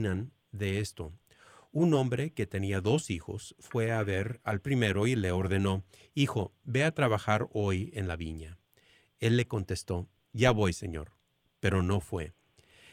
de esto? Un hombre que tenía dos hijos fue a ver al primero y le ordenó, Hijo, ve a trabajar hoy en la viña. Él le contestó, Ya voy, Señor, pero no fue.